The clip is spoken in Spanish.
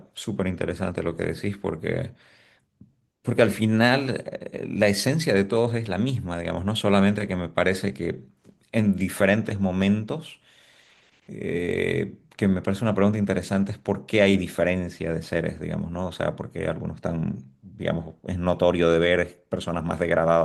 súper interesante lo que decís, porque, porque al final eh, la esencia de todos es la misma, digamos, no solamente que me parece que en diferentes momentos, eh, que me parece una pregunta interesante es por qué hay diferencia de seres, digamos, ¿no? O sea, porque algunos están, digamos, es notorio de ver personas más degradadas